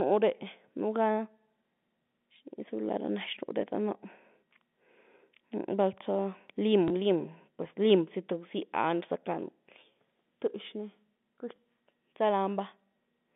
nú ree, nugá ¿xini za’ru lá ra nax nu’re ganóh?, val za lim lim pues lim zy tëby zy a ni rzacaënu tëxy-ny, gëky-za lany va.